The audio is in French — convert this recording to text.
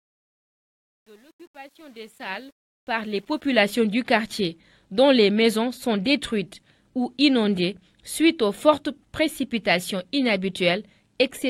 de l'occupation des salles par les populations du quartier dont les maisons sont détruites ou inondées suite aux fortes précipitations inhabituelles, etc.